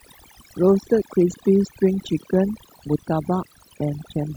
Roasted Crispy Spring Chicken murtabak and chendol